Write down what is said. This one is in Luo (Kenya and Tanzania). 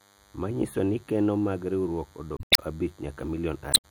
manyiso ni keno mag riwruok odok abich nyaka milion